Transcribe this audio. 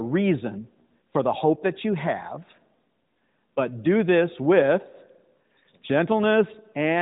reason for the hope that you have, but do this with gentleness